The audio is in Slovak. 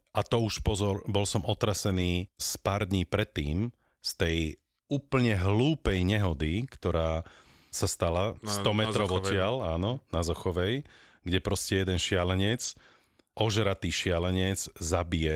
A to už pozor, bol som otrasený z pár dní predtým z tej úplne hlúpej nehody, ktorá sa stala, na, 100 metrov odtiaľ, áno, na Zochovej, kde proste jeden šialenec, ožratý šialenec, zabije